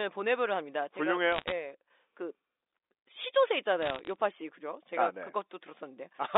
보내보려 합니다. 제가, 훌륭해요. 예. 그 시조새 있잖아요. 요파 씨, 그죠? 제가 아, 네. 그것도 들었었는데. 아하!